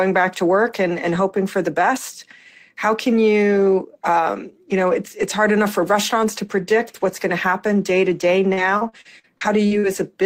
going back to work and, and hoping for the best? How can you, um, you know, it's it's hard enough for restaurants to predict what's going to happen day to day now how do you as a